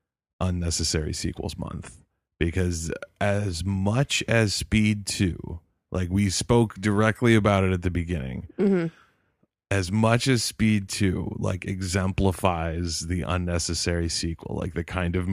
unnecessary sequels month. Because as much as Speed 2, like we spoke directly about it at the beginning. Mm-hmm as much as Speed 2 like exemplifies the unnecessary sequel, like the kind of